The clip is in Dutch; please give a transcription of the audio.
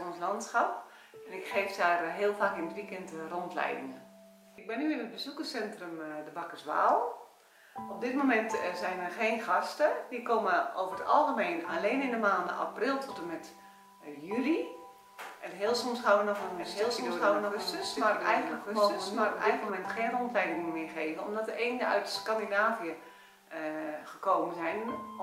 ons Landschap. En ik geef daar eh, heel vaak in het weekend rondleidingen. Ik ben nu in het bezoekerscentrum De Bakkerswaal. Op dit moment eh, zijn er geen gasten. Die komen over het algemeen alleen in de maanden april tot en met eh, juli. En heel soms gaan we nog een stukje door in augustus. Maar eigenlijk mogen we nu op dit moment geen rondleidingen meer geven. Omdat de eenden uit Scandinavië eh, gekomen zijn